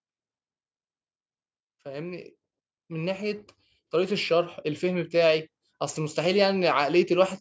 فاهمني من ناحيه طريقه الشرح الفهم بتاعي اصل مستحيل يعني عقليه الواحد